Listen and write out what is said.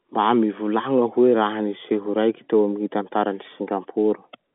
Mba mivolagna hoe raha-niseho raiky teo amy gny tantaran'i Singapour?